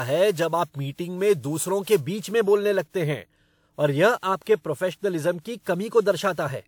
है जब आप मीटिंग में दूसरों के बीच में बोलने लगते हैं और यह आपके प्रोफ़ेशनलिज़्म की कमी को दर्शाता है।